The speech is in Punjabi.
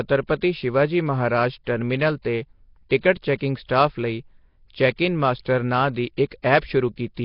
ਛਤਰਪਤੀ ਸ਼ਿਵਾਜੀ ਮਹਾਰਾਜ ਟਰਮੀਨਲ ਤੇ ਟਿਕਟ ਚੈੱਕਿੰਗ ਸਟਾਫ ਲਈ ਚੈਕਇਨ ਮਾਸਟਰ ਨਾਂ ਦੀ ਇੱਕ ਐਪ ਸ਼ੁਰੂ ਕੀਤੀ